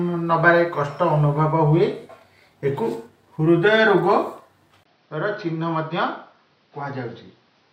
ନେବାରେ କଷ୍ଟ ଅନୁଭବ ହୁଏ ଏକୁ ହୃଦୟ ରୋଗର ଚିହ୍ନ ମଧ୍ୟ କୁହାଯାଉଛି